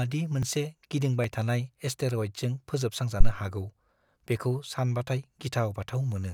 दि मोनसे गिदिंबाय थानाय एसटेर'इडजों फोजोबस्रांजानो हागौ बेखौ सानबाथाय गिथाव-बाथाव मोनो।